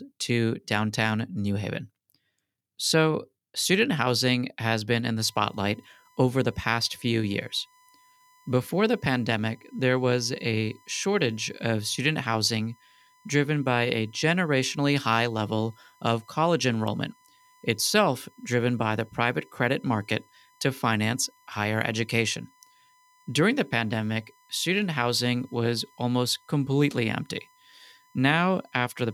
to downtown New Haven. So, student housing has been in the spotlight over the past few years. Before the pandemic, there was a shortage of student housing driven by a generationally high level of college enrollment, itself driven by the private credit market to finance higher education. During the pandemic, student housing was almost completely empty. Now, after the